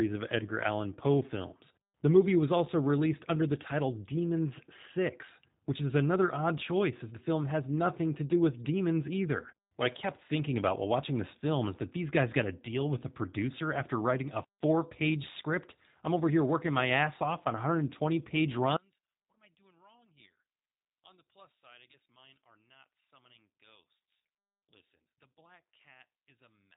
of Edgar Allan Poe films. The movie was also released under the title Demons 6, which is another odd choice as the film has nothing to do with demons either. What I kept thinking about while watching this film is that these guys got to deal with a producer after writing a four page script. I'm over here working my ass off on 120 page runs. What am I doing wrong here? On the plus side, I guess mine are not summoning ghosts. Listen, The Black Cat is a